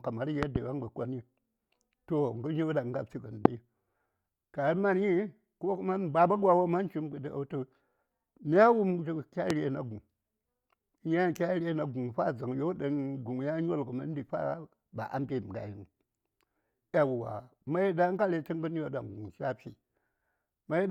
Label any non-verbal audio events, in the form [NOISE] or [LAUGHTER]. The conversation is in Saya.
kamar yadiyo ɗaŋ kə koni toh gəryo daŋ kafi toh kya mali ko kuma baba gwa wo man chim g?di wultu: mya wumtu: kya rena guŋ, yan kya rena guŋ fa dzaŋyi daŋ guŋ ya nyolgə məndi fa ba a mbi:m a yiŋ [HESITATION] yauwa mai da hankali tə ŋəryo daŋ guŋ cha fi mai